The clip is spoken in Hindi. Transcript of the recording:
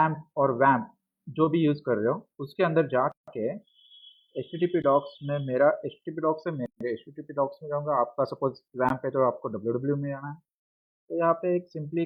जैम्प और वैम्प जो भी यूज़ कर रहे हो उसके अंदर जाके एच टी पी डॉक्स में मेरा एच टी पी डॉक्स है मेरे एच टी पी डॉक्स में जाऊँगा आपका सपोज वैम्प है तो आपको डब्ल्यू डब्ल्यू में जाना है तो यहाँ पे एक सिंपली